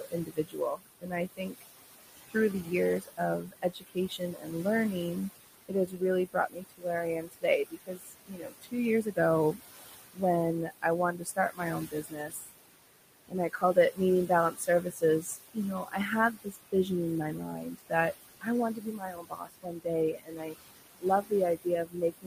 individual. And I think through the years of education and learning, it has really brought me to where I am today because, you know, two years ago, when I wanted to start my own business and I called it Needing Balance Services, you know, I had this vision in my mind that I wanted to be my own boss one day and I love the idea of making